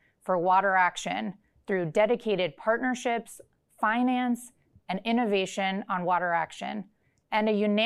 for water action through dedicated partnerships, finance, and innovation on water action, and a